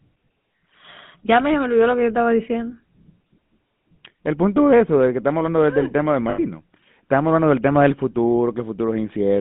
Ya me, me olvidó lo que yo estaba diciendo. El punto es eso, de que estamos hablando del, el mm. tema de Marino. Estamos hablando del tema del futuro, que el futuro es incierto